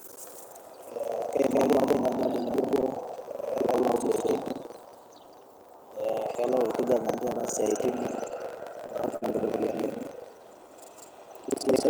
Keimari enyamali naijo, kelauni siaitin, kelau taata irkijanani siaitin naatumie ropiyiani, ore sii aitoki